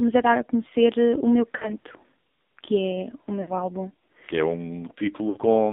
mas a dar a conhecer eh, o meu canto, que é o meu álbum. Que é um título com.